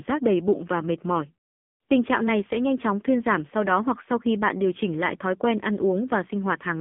giác đầy bụng và mệt mỏi. Tình trạng này sẽ nhanh chóng thuyên giảm sau đó hoặc sau khi bạn điều chỉnh lại thói quen ăn uống và sinh hoạt hàng